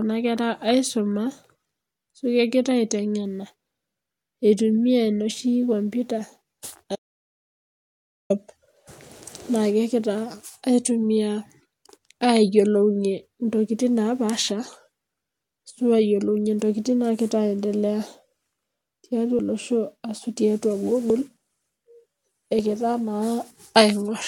kuna kera aisuma neeku egira aiteng'ena itumiaa enoshi computer naakegira aitumiaa aayiolounyie ntokitin naapaasha aayiolounyie ntokitin naapaasha tiatua olosho egira naa